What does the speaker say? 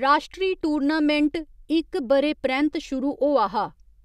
राश्ट्री टूर्नामेंट इक ब'रे परैंत्त शुरू होआ हा।